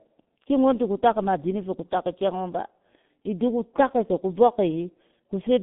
ki ngↄn di kutak e ma idi ni fɛ kubↄk e ayi kuse